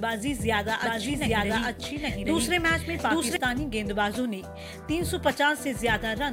गेंदबाजी ज्यादा अच्छी नहीं रही दूसरे मैच में पाकिस्तानी गेंदबाजों ने 350 से ज्यादा रन